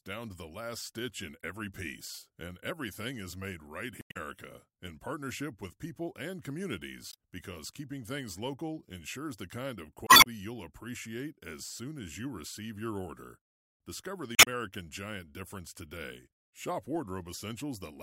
down to the last stitch in every piece. And everything is made right here America, in partnership with people and communities, because keeping things local ensures the kind of quality you'll appreciate as soon as you receive your order. Discover the American Giant difference today Shop wardrobe essentials that